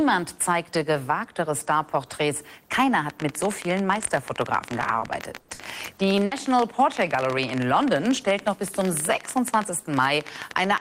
Niemand zeigte gewagtere Starporträts, keiner hat mit so vielen Meisterfotografen gearbeitet. Die National Portrait Gallery in London stellt noch bis zum 26. Mai eine